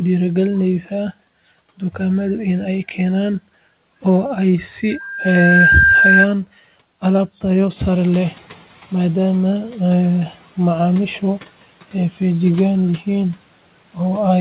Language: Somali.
dhiirrigelinaysaa dukaamadu in ay keenaan oo ay sii hayaan alaab tayo sare leh, maadaama macaamiishu feejigan yihiin oo ay